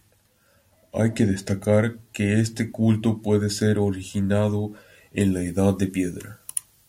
Hay que destacar que este culto puede ser originado en la edad de piedra.